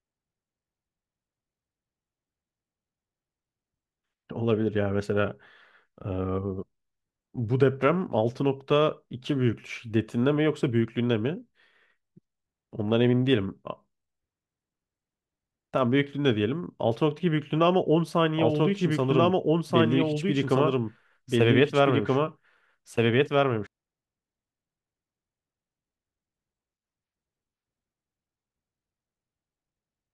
Olabilir ya mesela e, bu deprem 6.2 büyüklük şiddetinde mi yoksa büyüklüğünde mi? Ondan emin değilim. A- Tam büyüklüğünde diyelim. 6.2 büyüklüğünde ama 10 saniye olduğu için sanırım belli bir hiçbir yıkıma sebebiyet vermemiş.